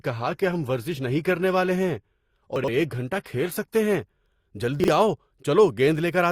کہا کہ ہم ورزش نہیں کرنے والے ہیں اور ایک گھنٹہ کھیل سکتے ہیں! جلدی آؤ، چلو گیند لے کر